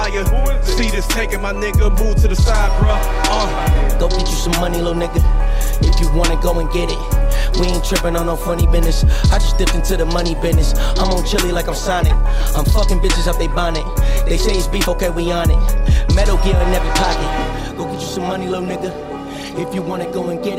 liar. See this taking my nigga, move to the side, bruh. Uh. Go get you some money, little nigga. If you wanna go and get it. We ain't tripping on no funny business. I just dipped into the money business. I'm on chili like I'm Sonic. I'm fucking bitches up they bonnet. They say it's beef, okay, we on it. Metal gear in every pocket. Go get you some money, little nigga. If you want it, go and get